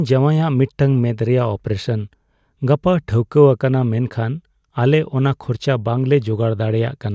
ᱡᱟᱶᱟᱭᱟᱜ ᱢᱤᱫᱴᱟᱝ ᱢᱮᱫ ᱨᱮᱭᱟᱜ ᱚᱯᱟᱨᱮᱥᱚᱱ ᱜᱟᱯᱟ ᱴᱷᱟᱹᱣᱠᱟᱹᱣᱟᱠᱟᱱᱟ ᱢᱮᱱᱠᱷᱟᱱ ᱟᱞᱮ ᱚᱱᱟ ᱠᱷᱚᱨᱚᱪ ᱵᱟᱝᱞᱮ ᱡᱚᱜᱟᱲ ᱫᱟᱲᱮᱭᱟᱜ ᱠᱟᱱᱟ